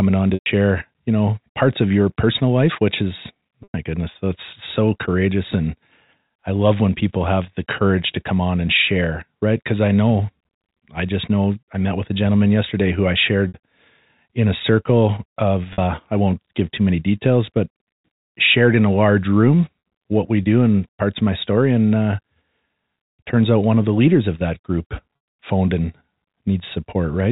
coming on to share, you know, parts of your personal life, which is, my goodness, that's so courageous. And I love when people have the courage to come on and share, right? Because I know, I just know I met with a gentleman yesterday who I shared in a circle of, uh, I won't give too many details, but shared in a large room what we do and parts of my story. And uh, turns out one of the leaders of that group phoned and needs support, right?